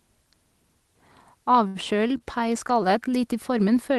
Avkjøl paiskallet litt i formen før